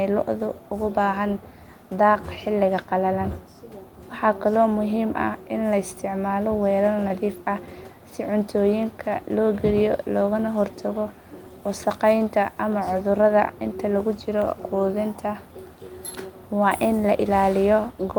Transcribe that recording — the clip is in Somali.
lo’du ugu baahnaan daaq xilliga qalalan. Waxaa kaloo muhiim ah in la isticmaalo weelal nadiif ah si cuntooyinka loo geliyo loogana hortago wasakheynta ama cudurrada. Inta lagu jiro quudinta waa in la ilaaliyo